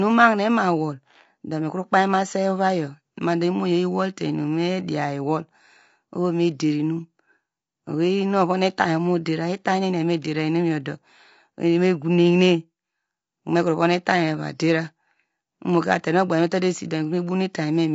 inum mahinem ima wo do mikro kpumuse ovaiyo, mainmoyo eyi wolte inu mediya iwol oho nu me der inum, owei nu ovum itany ovumu dera inu yodo eni me gonehine emake vonu itany yor eva diya omoka tenu ogbanke eni etate esi do mikro mi bon itany yor